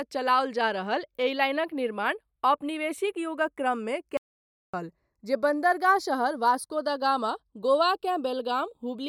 चलाओल जा रहल एहि लाइनक निर्माण औपनिवेशिक युगक क्रममे छल जे बन्दरगाह शहर वास्को दा गामा, गोवाकेँ बेलगाम, हुबली